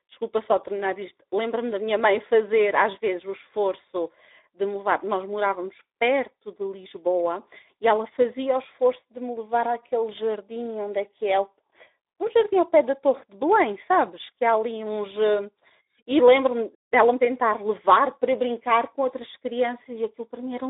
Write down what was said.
desculpa só terminar isto, lembro-me da minha mãe fazer às vezes o esforço de me levar. Nós morávamos perto de Lisboa e ela fazia o esforço de me levar àquele jardim onde é que é o- um jardim ao pé da Torre de Belém, sabes? Que há ali uns. eh, E lembro-me dela me tentar levar para eu brincar com outras crianças e aquilo para mim era